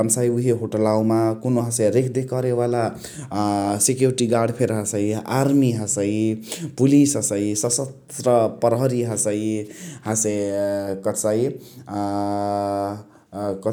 बन्साइ उहे होटलावमा । कुनुहु हए रेखा देख करे वाला सेक्युरिटी गार्ड फेरी हसइ । आर्मी हसइ, पुलिस हसइ, सशास्त्र प्रहरी हसै । हसे कथसाइ अ